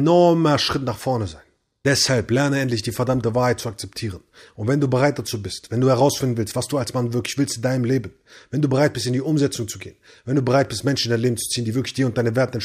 enormer Schritt nach vorne sein. Deshalb lerne endlich die verdammte Wahrheit zu akzeptieren. Und wenn du bereit dazu bist, wenn du herausfinden willst, was du als Mann wirklich willst in deinem Leben, wenn du bereit bist, in die Umsetzung zu gehen, wenn du bereit bist, Menschen in dein Leben zu ziehen, die wirklich dir und deinen Werten